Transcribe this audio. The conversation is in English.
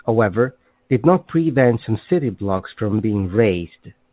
however, did not prevent some city blocks from being razed.